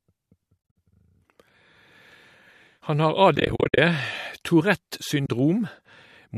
Han har ADHD, tourette syndrom,